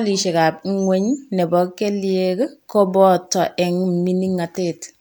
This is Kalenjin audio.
Masolishekab ng'weny nebo kelyek ko boto eng' mining'natet.